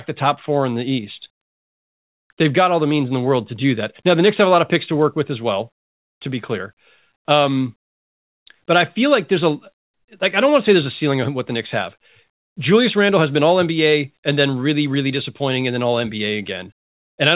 the top four in the East. They've got all the means in the world to do that. Now the Knicks have a lot of picks to work with as well, to be clear. Um, but I feel like there's a like I don't want to say there's a ceiling on what the Knicks have. Julius Randle has been all NBA and then really, really disappointing and then all NBA again. And I